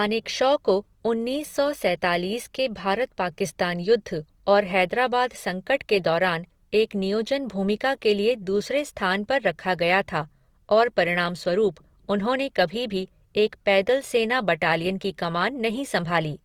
मानेकशॉ को उन्नीस सौ सैतालीस के भारत पाकिस्तान युद्ध और हैदराबाद संकट के दौरान एक नियोजन भूमिका के लिए दूसरे स्थान पर रखा गया था, और परिणामस्वरूप, उन्होंने कभी भी एक पैदल सेना बटालियन की कमान नहीं संभाली।